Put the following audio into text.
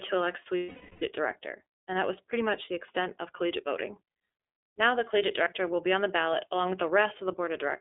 to elect SWE's director, and that was pretty much the extent of collegiate voting. Now, the collegiate director will be on the ballot along with the rest of the board of